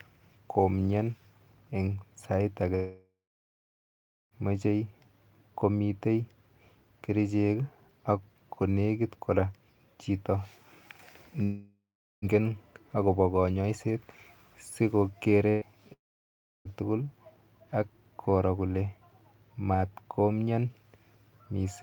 komian eng sait ake mochei komitei kerichek ak kolwkit kora chitoneingen akopo konyoiset sikokere tukul ak koro kole matkomian mising